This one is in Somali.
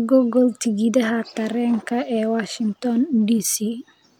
google tigidhada tareenka ee washington d. c.